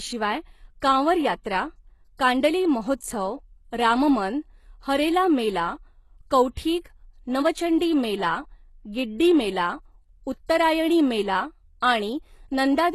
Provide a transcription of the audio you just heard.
त्याशिवाय, कांवर यात्रा, कांडली महोत्सव, राममन, हरेला मेला, कौठीग, नवचंडी मेला, गिड्डी मेला, उत्तरायणी मेला आणि नंदादेवी